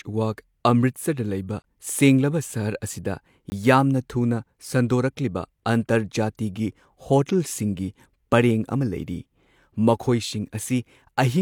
ꯋꯥꯛ ꯑꯃꯔꯤꯠꯁꯔꯗ ꯂꯩꯕ ꯁꯦꯡꯂꯕ ꯁꯍꯔ ꯑꯁꯤꯗ ꯌꯥꯝꯅ ꯊꯨꯅ ꯁꯟꯗꯣꯔꯛꯂꯤꯕ ꯑꯟꯇꯔꯖꯥꯇꯤꯒꯤ ꯍꯣꯇꯦꯜꯁꯤꯡꯒꯤ ꯄꯔꯦꯡ ꯑꯃ ꯂꯩꯔꯤ꯫ ꯃꯈꯣꯏꯁꯤꯡ ꯑꯁꯤ ꯑꯍꯤꯡ